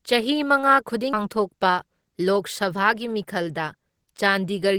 ꯆꯍꯤ ꯃꯉꯥ ꯈꯨꯗꯤꯡꯒꯤ ꯄꯥꯡꯊꯣꯛꯄ ꯂꯣꯛ ꯁꯚꯥꯒꯤ ꯃꯤꯈꯜꯗ ꯆꯟꯗꯤꯒꯔꯒꯤꯗꯃꯛ